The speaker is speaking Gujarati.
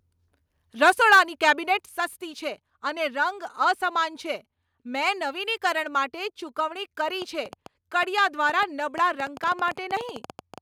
રસોડાની કેબિનેટ સસ્તી છે અને રંગ અસમાન છે. મેં નવીનીકરણ માટે ચૂકવણી કરી છે, કડિયા દ્વારા નબળા રંગકામ કામ માટે નહીં!